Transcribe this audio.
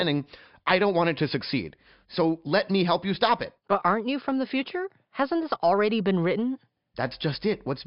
planning, I don't want it to succeed. So let me help you stop it. But aren't you from the future? Hasn't this already been written? That's just it. What's